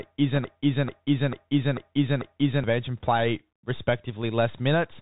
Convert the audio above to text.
bench and play respectively less minutes,